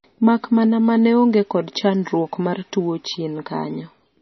mak mana mane onge kod chandruok mar tuo chien kanyo